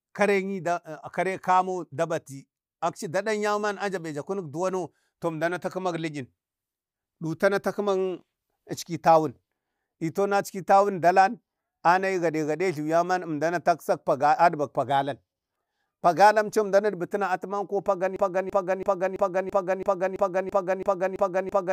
karenyi da ee kare kamo dabati akci dadan yauman jabee ja kunek duwan no to emdana takumak lidin ditana takumang eckitawun ditonackitawun dalan anayi gade gade ejluwiyauman emda na taksak paga adbak pagalan pagalam co emdatbitina atu mako pagan